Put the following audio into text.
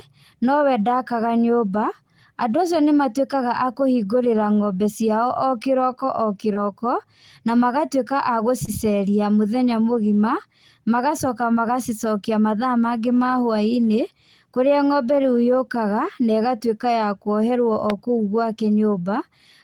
no we ndakaga nyũmba. Andũ acio nĩmatuĩkaga a kũhingũrĩra ngombe ciao o kĩroko o kĩroko, na magatuĩka a gũciceria mũthenya mũgima, magacoka magacicokia mathaa mangĩ ma hwainĩ, kũrĩa ngombe rĩu yũkaga na ĩgatuĩka ya kuoherwo o kuũ gwake nyũmba,